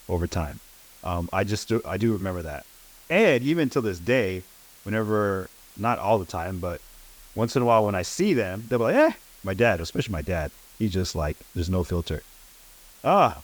over time. Um, I just do, I do remember that, and even till this day, whenever not all the time, but once in a while when I see them, they're like, "Eh, my dad," especially my dad. He's just like, "There's no filter." Ah,